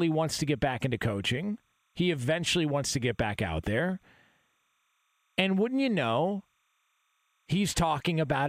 wants to get back into coaching. He eventually wants to get back out there. And wouldn't you know, he's talking about